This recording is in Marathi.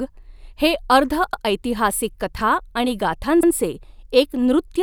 हे अर्ध ऐतिहासिक कथा आणि गाथांचे एक नृत्यनाट्य